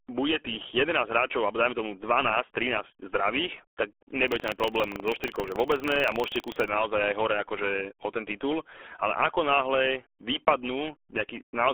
bude tých 11 hráčov, alebo dajme tomu 12, 13 zdravých, tak nebudete mať problém so štyrkou, že vôbec ne a môžete kúsať naozaj aj hore akože o ten titul, ale ako náhle vypadnú nejakí naozaj,